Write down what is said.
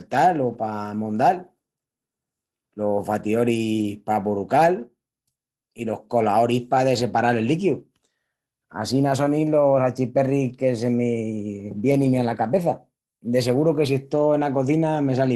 cuertal o pa mondal, los batioris pa borucal i los colaoris pa desseparal el liquíu. Assina sonin los achiperris que se me vienin ala cabeça. De seguru que si estó ena cozina me salin